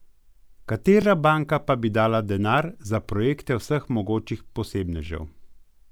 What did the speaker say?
Katera banka pa bi dala denar za projekte vseh mogočih posebnežev?